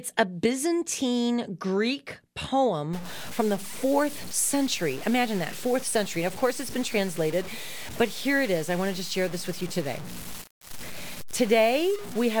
It's a Byzantine Greek poem from the fourth century. Imagine that, fourth century. And of course, it's been translated, but here it is. I want to just share this with you today. Today, we have